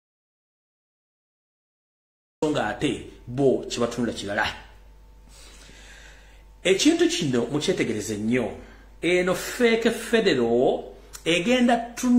songa ate bo chibatunula chilala e chintu chindo mchete gereze nyo e no fake federo egenda tunula